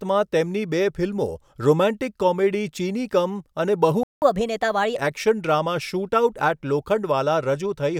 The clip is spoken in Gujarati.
તેમની બે ફિલ્મો, રોમેન્ટિક કોમેડી ચીનિ કમ અને બહુ અભિનેતાવાળી action drama shootout at Lokhandwala રજૂ થઈ